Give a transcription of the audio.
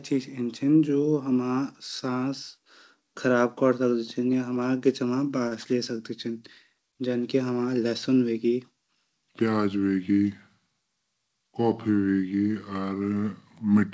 चीज इन छन जू हमरी सांस खराब कै दिंदा छन। हमर गिच मा बास भी ऐ सकदी च जनकी हमर लसन हुव्येग्या प्याज वेगे कॉफी वेगे मिठी क्वी